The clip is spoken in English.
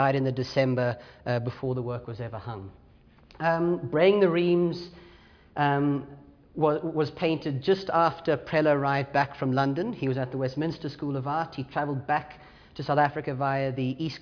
died in the December uh, before the work was ever hung. Um, Braying the Riems um, was, was, painted just after Preller arrived back from London. He was at the Westminster School of Art. He traveled back to South Africa via the east